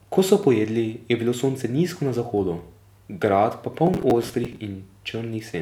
Ko so pojedli, je bilo sonce nizko na zahodu, grad pa poln ostrih in črnih